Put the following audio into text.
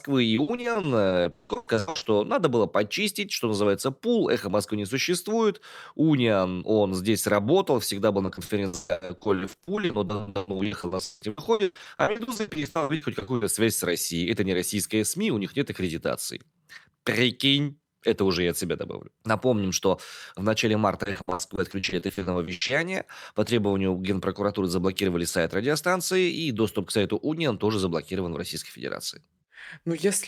Москвы» и «Униан», э, Песков сказал, что надо было почистить, что называется, пул. «Эхо Москвы» не существует. «Униан», он здесь работал, всегда был на конференц-коле в пуле, но давным-давно уехал, на связь не выходит. А «Медуза» перестала иметь хоть какую-то связь с Россией. Это не российская СМИ, у них нет аккредитации. Прикинь. Это уже я от себя добавлю. Напомним, что в начале марта «Эхо Москвы» отключили от эфирного вещания. По требованию Генпрокуратуры заблокировали сайт радиостанции, и доступ к сайту «Униан» тоже заблокирован в Российской Федерации. Ну, если